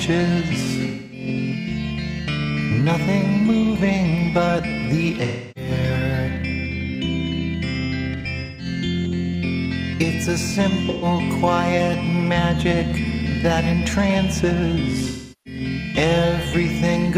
branches. Nothing moving but the air. It's a simple, quiet magic that entrances. Everything